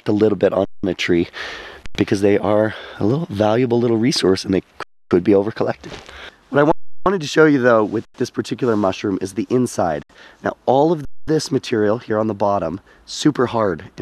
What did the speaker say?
a little bit on a tree because they are a little valuable little resource and they could be overcollected. What I wanted to show you though with this particular mushroom is the inside. Now all of this material here on the bottom, super hard